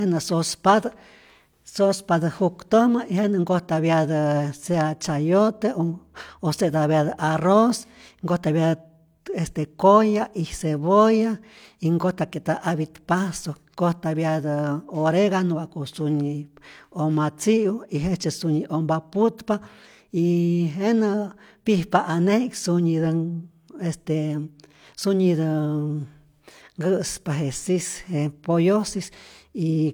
jenä sospatä, sospatä juktojmä y jenä nkojtapyatä sea chayote o se'tapyatä arroz, nkojtapyatät este koya' y cebolla y nkojtakye'tatä apit pasok, nkojtapyatä oregano wa'ku syuni oma tzi'u, y jejtzye sunyi ompa putpa, yyy jenä pijpa aneji'k sunyitä este syunitä nkä'spa je sis je pollosis, y